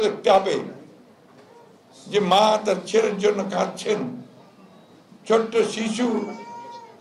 দেখতে হবে যে মা তার ছেলের জন্য কাঁদছেন ছোট্ট শিশু